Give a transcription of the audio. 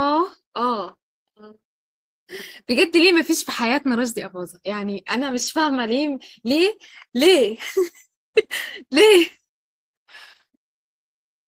اه بجد ليه ما فيش في حياتنا رشدي اباظة يعني انا مش فاهمه ليه ليه ليه ليه